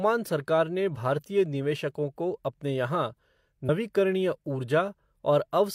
Oman सरकार ने भारतीय निवेशकों को अपने यहां नीवकरणीय उूर्जा और